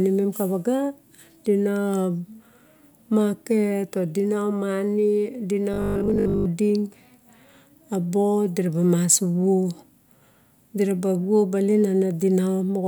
xinim ka vinga. Dinau maket or dinau mani, dinau laman a madine, a boo di rama vog diraba vog baline a no dinau moga